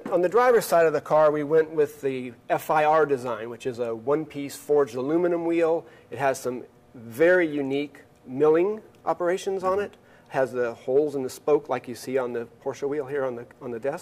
on the driver's side of the car, we went with the FI-R design, which is a one-piece forged aluminum wheel. It has some very unique milling operations on it. Has the holes in the spoke like you see on the Porsche wheel here on the, on the desk.